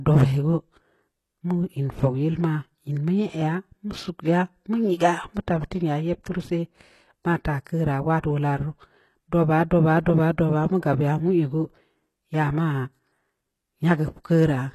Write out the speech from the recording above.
dobu geu, mu in fogyil maa. mi in ya, mu sug ya, mu tabba tin, yeb tuu ruu seh, ma taa keuraa, wola ruu, doba-doba-doba. gabya wui ya geu, ya maa yageu keurraa,